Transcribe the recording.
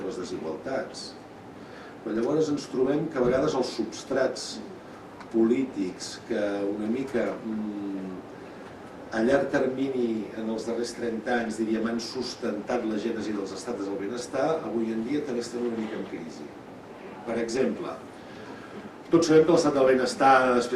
les desigualtats. Però llavors ens trobem que a vegades els substrats polítics que una mica mm, a llarg termini en els darrers 30 anys diríem han sustentat la gènesi dels estats del benestar avui en dia també estan una mica en crisi per exemple, tots sabem que l'estat del benestar, després